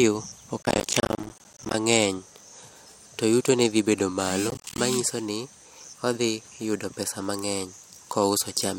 okayo cham mang'eny to yuto ne dhi bedo malo manyiso ni odhi yudo pesa mang'eny kouso chambe